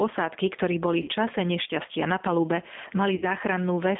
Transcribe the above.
posádky, ktorí boli čase nešťastia na palube, mali záchrannú